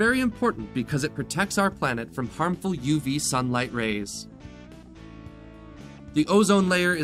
very important because it protects our planet from harmful UV sunlight rays. The ozone layer is